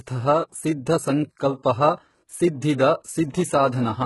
ಸಿದ್ಧ ಸಙ್ಕಲ್ಪಃ ಸಿದ್ಧಿದಃ ಸಿದ್ಧಿಸಾಧನಃ।